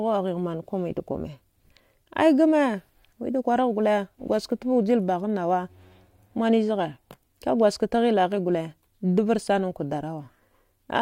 ghuwa. a ghighman kumaida kumai aya game wida kwaragh dole gwadjgaftva wujil baghghan nawa manwil zgha ka gwadjgaft ghilaghi gole dvarsanankwa darawa